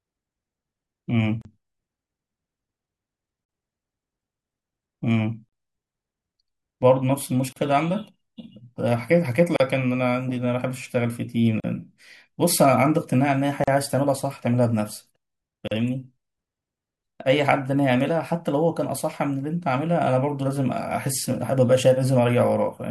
مم. مم. برضه نفس المشكلة عندك آه، حكيت حكيت لك إن أنا عندي إن أنا مبحبش أشتغل في تيم لأن بص أنا عندي اقتناع إن هي حاجة عايز تعملها صح تعملها بنفسك فاهمني اي حد انا هيعملها حتى لو هو كان اصح من اللي انت عاملها انا برضو لازم احس حابب ابقى شايف لازم ارجع وراه